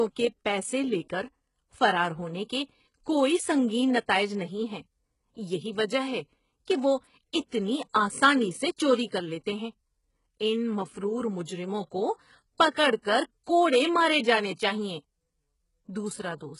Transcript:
کے پیسے لے کر فرار ہونے کے کوئی سنگین نتائج نہیں ہیں۔ یہی وجہ ہے کہ وہ اتنی آسانی سے چوری کر لیتے ہیں۔ ان مفرور مجرموں کو پکڑ کر کوڑے مارے جانے چاہئیں۔ (دوسرا دوست)